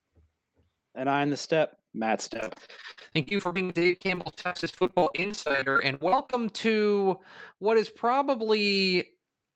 And I am the Step, Matt Stepp. Thank you for being a Dave Campbell's Texas Football Insider, and welcome to what is probably.